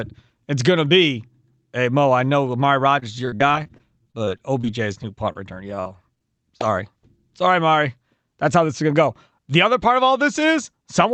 it's going to be, hey Mo, I know Amari Rodgers is your guy, but OBJ is new punt return, y'all. Sorry. Sorry, Mari. That's how this is going to go. The other part of all this is someone